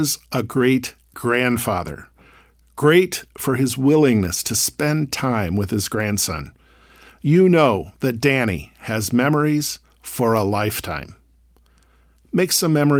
a great grandfather. Great for his willingness to spend time with his grandson. You know that Danny has memories for a lifetime. Make some memories